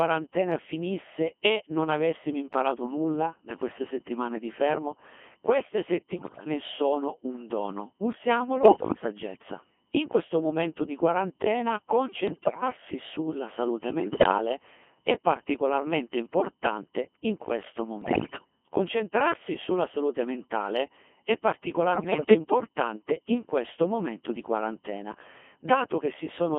quarantena finisse e non avessimo imparato nulla da queste settimane di fermo, queste settimane sono un dono, usiamolo con saggezza. In questo momento di quarantena concentrarsi sulla salute mentale è particolarmente importante in questo momento. Concentrarsi sulla salute mentale è particolarmente importante in questo momento di quarantena, dato che si sono